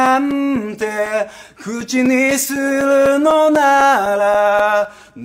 なんて口にするのなら